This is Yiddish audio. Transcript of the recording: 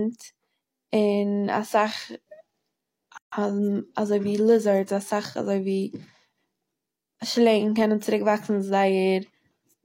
און אסאך אזוי ווי ליזערדס, אסאך אזוי ווי שלענג קענען צוריקוואקסען זייער